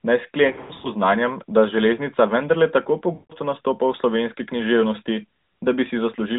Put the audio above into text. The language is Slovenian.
Naj sklenemo s spoznanjem, da železnica vendarle tako pogosto nastopa v slovenski književnosti, da bi si zaslužila